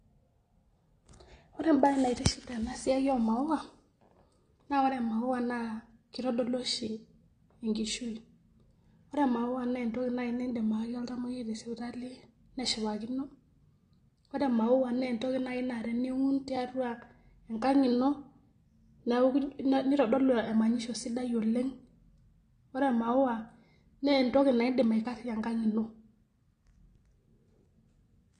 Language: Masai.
Oore embaye naitiship teena siai oo imaua, naa oore imaua naa keitodolu ooshi enkishui. Oore imaua naa entoki naaaji niidim ayaki oltamueyiai te sipitali, neshipakino, ore imaua naa entoki naaji naa teniun tiatua enkang iino, neitodolu emanyisho sidai oleng, ore imaua naa entoki naa iidim aikarie enkang' iino.